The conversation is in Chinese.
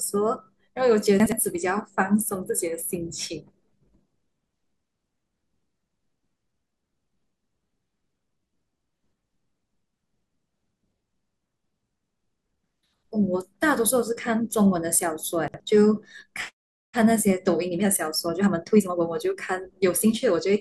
说，然后我觉得这样子比较放松自己的心情。嗯我大多数都是看中文的小说，诶，就看那些抖音里面的小说，就他们推什么文我就看，有兴趣我就会